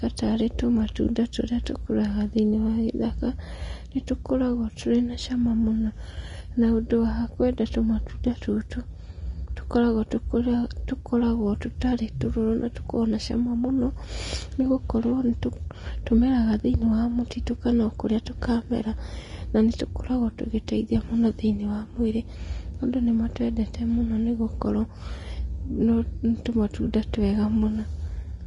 tarĩ tũmatunda tũrĩa tũkũraga thĩiniĩ wa gĩthaka, nĩ tũkoragwo twĩna cama mũno, na ũndũ wa kwenda tũmatunda tũtũ tũkoragwo tũkoragwo tũtarĩ tũrũrũ na tũkoragwo na cama mũno, ni gũkorwo nĩ tũmeraga thĩiniĩ wa mũtitũ kana kũrĩa tũkamera, na nĩ tũkoragwo tũgĩteithia mũno thĩiniĩ wa mwĩrĩ, andũ nĩ matwendete mũno nĩ gũkorwo nĩ tũmatunda twega mũno.